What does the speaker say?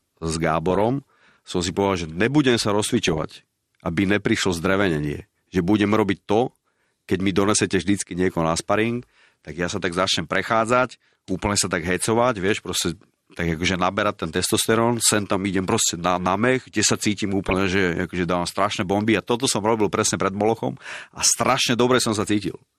s Gáborom, som si povedal, že nebudem sa rozsvičovať, aby neprišlo zdrevenenie. Že budem robiť to, keď mi donesete vždycky nieko na sparing, tak ja sa tak začnem prechádzať, úplne sa tak hecovať, vieš, proste tak akože naberať ten testosterón, sem tam idem proste na, na mech, kde sa cítim úplne, že akože dávam strašné bomby a toto som robil presne pred Molochom a strašne dobre som sa cítil.